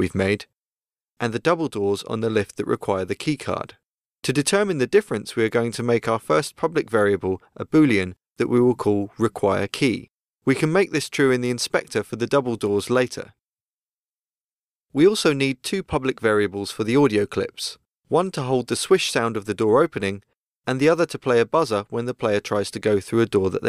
we've made and the double doors on the lift that require the keycard. To determine the difference, we are going to make our first public variable a boolean that we will call require key. We can make this true in the inspector for the double doors later. We also need two public variables for the audio clips, one to hold the swish sound of the door opening and the other to play a buzzer when the player tries to go through a door that they